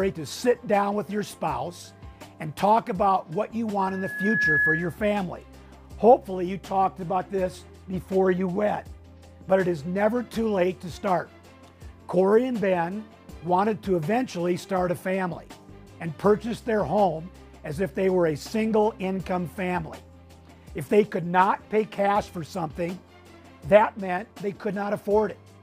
to sit down with your spouse and talk about what you want in the future for your family. Hopefully, you talked about this before you wed, but it is never too late to start. Corey and Ben wanted to eventually start a family and purchase their home as if they were a single income family. If they could not pay cash for something, that meant they could not afford it,